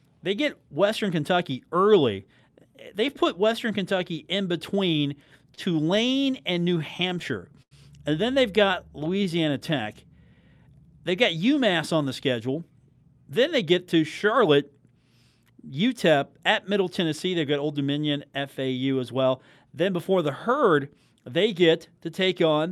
they get Western Kentucky early. They've put Western Kentucky in between Tulane and New Hampshire. And then they've got Louisiana Tech. They've got UMass on the schedule. Then they get to Charlotte, UTEP, at Middle Tennessee. They've got Old Dominion, FAU as well. Then before the herd, they get to take on